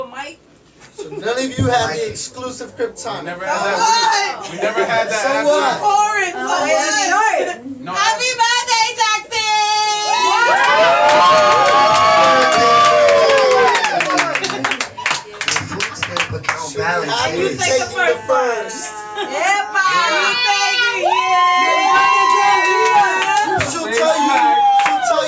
a mic. So none of you have the exclusive Krypton. Never had that. What? We never had that. So what? Foreign. So what? No. I back.